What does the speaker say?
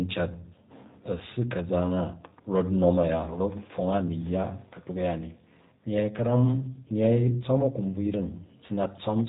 cat a̱ssi ka̱za na rot nom uya, rot pfong a n ni yya ka̱tuk uya ni. Nyyai karam, nyyai tswan a̱kubvuyring si nat tswom